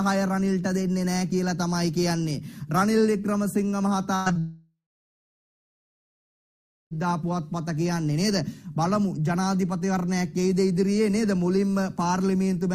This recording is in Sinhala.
සහාය රනිල්ට දෙන්නේ නැහැ කියලා තමයි කියන්නේ. රනිල් වික්‍රමසිංහ මහතා අනිද්දා පුවත්පත කියන්නේ නේද? බලමු ජනාධිපතිවරණයක් එයිද ඉදිරියේ නේද? මුලින්ම පාර්ලිමේන්තු